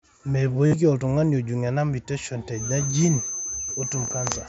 meepoiki tung'ani ojung ena mutation tena gene utum cancer.